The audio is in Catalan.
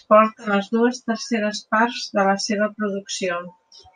exporta les dues terceres parts de la seva producció.